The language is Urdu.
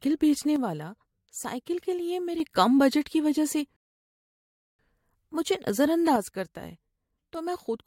بیچنے والا سائیکل کے لیے میرے کم بجٹ کی وجہ سے مجھے نظر انداز کرتا ہے تو میں خود